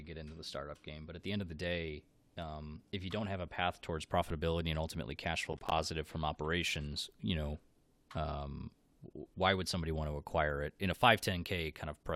get into the startup game. But at the end of the day, um, if you don't have a path towards profitability and ultimately cash flow positive from operations, you know, um, why would somebody want to acquire it in a 510k kind of